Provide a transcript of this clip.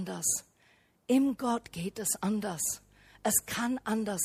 anders. Im Gott geht es anders. Es kann anders